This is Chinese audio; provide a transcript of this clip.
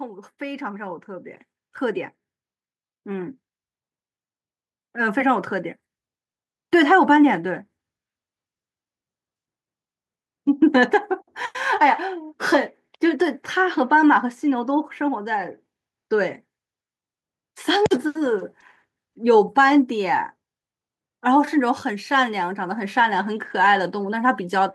物非常非常有特别特点，嗯嗯，呃非常有特点。对，它有斑点，对。哎呀，很，就对，它和斑马和犀牛都生活在，对，有斑点，然后是那种很善良、长得很善良、很可爱的动物，但是它比较